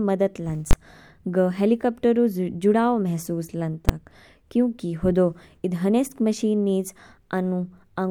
मदद लानच। ग हेलिकॉपटर ऊ जुड़ाव महसूस लानतौक क्योंकि हदौ ईद हनेस मशीन निच